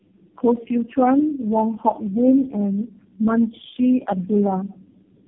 Koh Seow Chuan Wong Hock Boon and Munshi Abdullah